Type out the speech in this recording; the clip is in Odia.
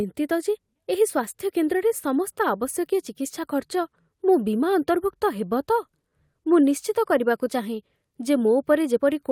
ଚିନ୍ତିତ ଯେ ଏହି ସ୍ୱାସ୍ଥ୍ୟକେନ୍ଦ୍ରରେ ସମସ୍ତ ଆବଶ୍ୟକୀୟ ଚିକିତ୍ସା ଖର୍ଚ୍ଚ ମୋ' ବୀମା ଅନ୍ତର୍ଭୁକ୍ତ ହେବ ତ? ମୁଁ ନିଶ୍ଚିତ କରିବାକୁ ଚାହେଁ ଯେ ମୋ ଉପରେ ଯେପରି